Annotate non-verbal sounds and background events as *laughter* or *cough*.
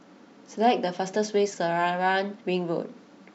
select the fastest way *hesitation* Selarang Ring Road